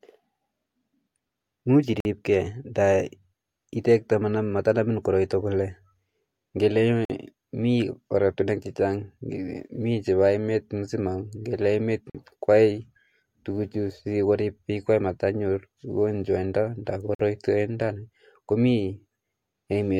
much iripke komanamin koroito mite oratunwek chechang mite chepo emet cheripe piikway matkonyor korotwek akomi